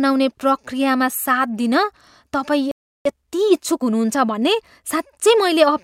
बनाउने प्रक्रियामा साथ दिन तपाईँ यति इच्छुक हुनुहुन्छ भन्ने साँच्चै मैले